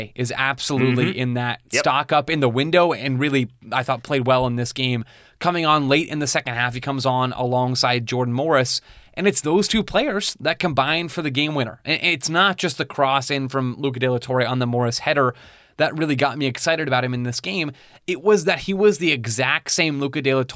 is absolutely mm-hmm. in that yep. stock up in the window and really, I thought, played well in this game coming on late in the second half. He comes on alongside Jordan Morris. And it's those two players that combine for the game winner. it's not just the cross in from Luca De La Torre on the Morris header that really got me excited about him in this game. It was that he was the exact same Luca De La